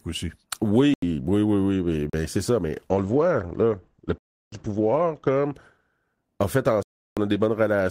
aussi. Oui, oui, oui, oui, oui. Ben, c'est ça, mais on le voit, là. Le du pouvoir, comme a fait en a des bonnes